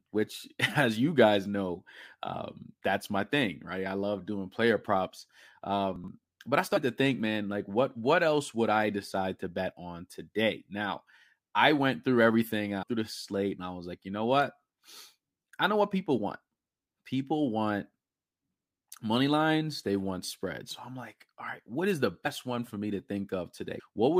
which, as you guys know, um, that's my thing, right? I love doing player props. Um, but I started to think, man, like what what else would I decide to bet on today? Now, I went through everything I through the slate and I was like, you know what? I know what people want. People want money lines, they want spreads. So I'm like, all right, what is the best one for me to think of today? What